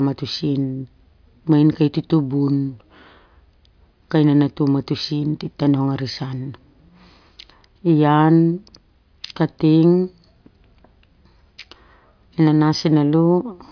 mah to sin ma in kai tutubun kai ra natum ma to mah to sin dit a nongarisin ian kating e na na sen na lo